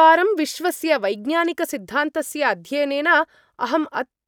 विश्वस्य वैज्ञानिकसिद्धान्तस्य अध्ययनेन अहम्